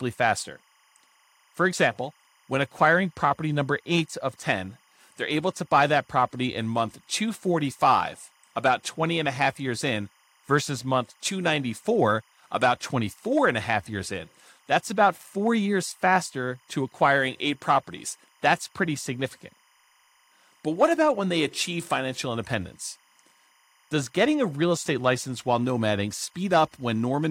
faster. For example, when acquiring property number 8 of 10, they're able to buy that property in month 245, about 20 and a half years in, versus month 294, about 24 and a half years in. That's about four years faster to acquiring eight properties. That's pretty significant. But what about when they achieve financial independence? Does getting a real estate license while nomading speed up when Norm and